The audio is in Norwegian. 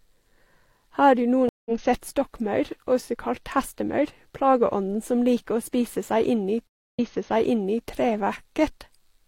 Har du noen gang sett stokkmaur, også kalt hestemaur , plageånden som liker å spise seg inn i treverket?